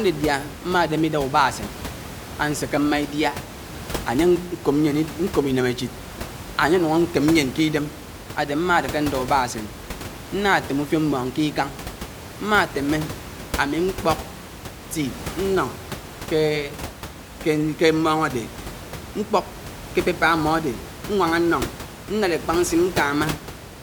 ndichiá mmádémé idáp ùbákásén, ánsékémá idia, ānyékòm ñyién, nkòp inéméchid, ānyēnùg āném nyién k’dém ádé mmá déké ndá ùbákásén, nnātém ùfióp mmọñ kikañ mmãtémé ámi mkpọk tea nnuḡ ké mmọñ ádé mkpọk ké paper mọdé, ñwáñá ñdọñ, nnád ékpañg ñsin ñkámá,